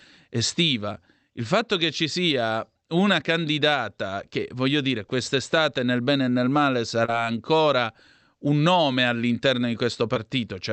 estiva. Il fatto che ci sia una candidata che, voglio dire, quest'estate nel bene e nel male sarà ancora un nome all'interno di questo partito,